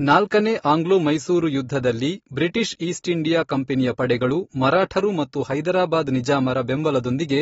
ನಾಲ್ಕನೇ ಆಂಗ್ಲೋ ಮೈಸೂರು ಯುದ್ಧದಲ್ಲಿ, British East India ಕಂಪನಿಯ ಪಡೆಗಳು, ಮರಾಠರು ಮತ್ತು ಹೈದರಾಬಾದ್ ನಿಜಾಮರ ಬೆಂಬಲದೊಂದಿಗೆ